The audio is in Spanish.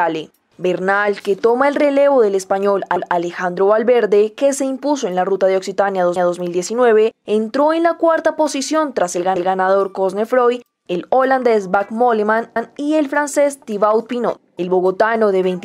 Bernal, que toma el relevo del español Alejandro Valverde, que se impuso en la Ruta de Occitania 2019, entró en la cuarta posición tras el ganador Cosne el holandés back Moleman y el francés Thibaut Pinot. El bogotano de